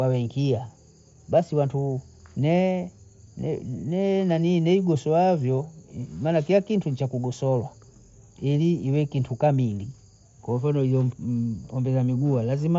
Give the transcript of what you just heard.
wawehekia, basi watu ng'ee, ng'ee nani gosoavyo, maana kila kitu ni cha kugosowa ili iwe kitu kamili, kwa mfano iyo mpombe ya miguha lazima